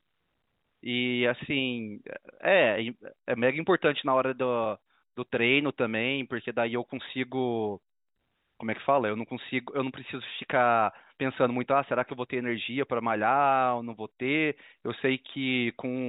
e assim é é é mega importante na hora do, do treino também, porque daí eu consigo como é que fala? Eu não consigo, eu não preciso ficar pensando muito, ah, será que eu vou ter energia para malhar ou não vou ter? Eu sei que com